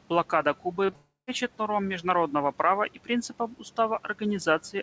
Блокада Кубы противоречит нормам международного права и принципам Устава Организации